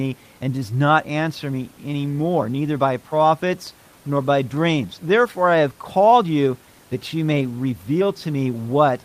me and does not answer me any more, neither by prophets nor by dreams. Therefore, I have called you that you may reveal to me what